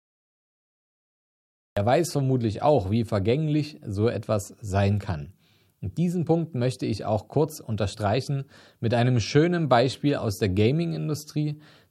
der weiß vermutlich auch, wie vergänglich so etwas sein kann. Und diesen Punkt möchte ich auch kurz unterstreichen mit einem schönen Beispiel aus der Gaming-Industrie,